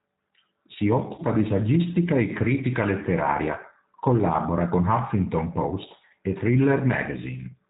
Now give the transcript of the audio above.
Si occupa di saggistica e critica letteraria, collabora con "Huffington Post e Thriller Magazine.